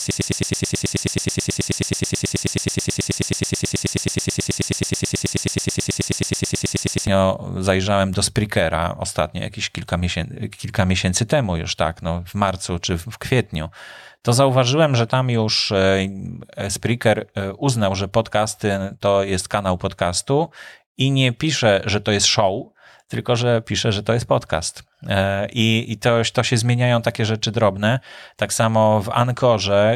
ostatnio zajrzałem do Sprickera, ostatnio jakieś kilka miesięcy, kilka miesięcy temu, już tak, no, w marcu czy w kwietniu, to zauważyłem, że tam już e, Spreaker uznał, że podcasty to jest kanał podcastu i nie pisze, że to jest show, tylko że pisze, że to jest podcast. E, I, i to, to się zmieniają takie rzeczy drobne. Tak samo w Ankorze,